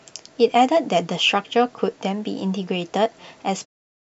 IT added that the structure could then be integrated as part of the